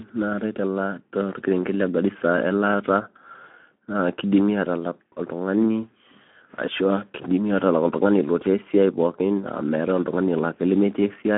naatae tolkerenket le Garissa elaata naa kidimi atalak oltung'ani ashua kidimi atalak oltung'ani lotii esiai pookin meetae oltung'ani olaki lemetii esiai